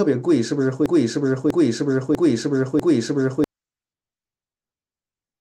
别贵，是不是会